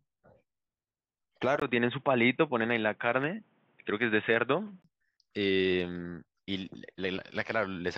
Claro, tienen su palito, ponen ahí la carne, creo que es de cerdo, em, y le, le- la- claro, le